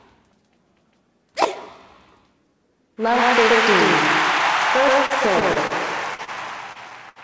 Love 15. First serve.